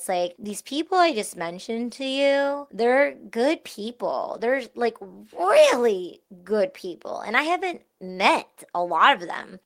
like these people I just mentioned to you, they're good people. They're like really good people. And I haven't met a lot of them,